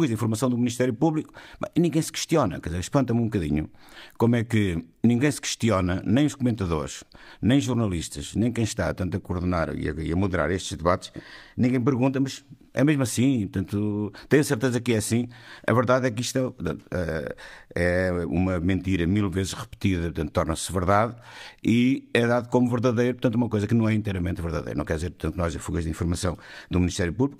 de informação do Ministério Público, ninguém se questiona, quer dizer, espanta-me um bocadinho como é que ninguém se questiona, nem os comentadores, nem jornalistas, nem quem está tanto a coordenar e a, e a moderar estes debates, ninguém pergunta, mas é mesmo assim, portanto, tenho certeza que é assim. A verdade é que isto é, eh, é uma mentira mil vezes repetida, portanto, torna-se verdade e é dado como verdadeiro, portanto, uma coisa que não é inteiramente verdadeira. Não quer dizer, portanto, nós, é fugas de informação do Ministério Público,